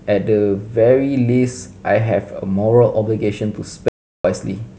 at the very least I have a moral obligation to spend wisely